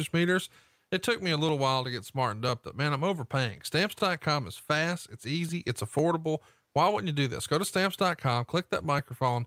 meters. It took me a little while to get smartened up that, man, I'm overpaying. Stamps.com is fast, it's easy, it's affordable. Why wouldn't you do this? Go to stamps.com, click that microphone,